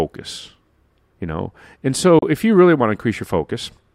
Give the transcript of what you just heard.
focus, you know? And so, if you really want to increase your focus,